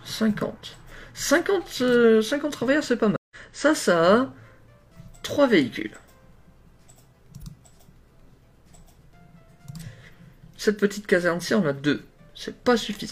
50. 50, travailleurs, c'est pas mal. Ça, ça a 3 véhicules. Cette petite caserne-ci, on a deux. C'est pas suffisant.